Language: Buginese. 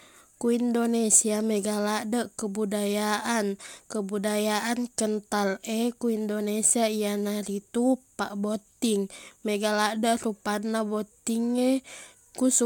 Ku indonesia mega laddeq kebudayaan kebudayaan kental e ku indonesia iyanaritu pabbotting mega laddeq rupanna bottingnge ku